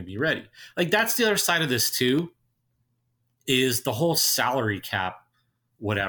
be ready? Like that's the other side of this too is the whole salary cap, whatever,